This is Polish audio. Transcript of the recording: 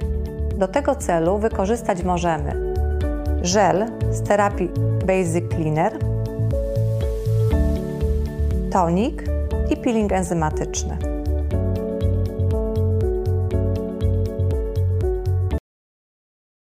Do tego celu wykorzystać możemy żel z terapii Basic Cleaner, tonik i peeling enzymatyczny.